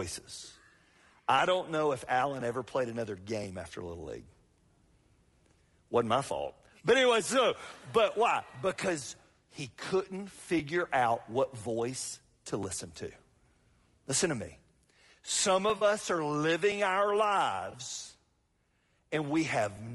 voices. I don't know if Allen ever played another game after Little League. Wasn't my fault. But anyway, so, but why? Because he couldn't figure out what voice to listen to. Listen to me. Some of us are living our lives and we have